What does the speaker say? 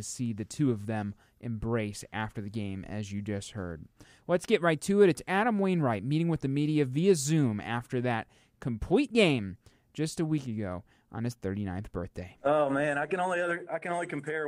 see the two of them embrace after the game, as you just heard. Let's get right to it. It's Adam Wainwright meeting with the media via Zoom after that complete game just a week ago on his 39th birthday. Oh man, I can only other I can only compare